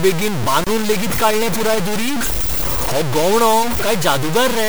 बेगीन बांदून लेगीत काडलें पुराय दुरीग? हो गवंडो काय जादूगार रे?